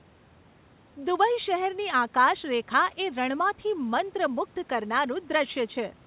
Dubai શહેરની આકાશરેખા એ રણમાંથી મંત્રમુગ્ધ કરનારું દ્રશ્ય છે.